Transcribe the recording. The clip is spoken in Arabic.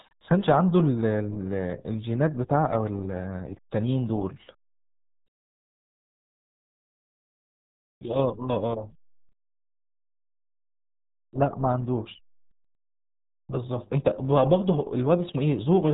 سانجي عنده ال... ال... الجينات بتاع او ال- التانيين دول اه اه اه لا ما عندوش بالظبط انت ب- برضه هو- الواد اسمه ايه زورو يا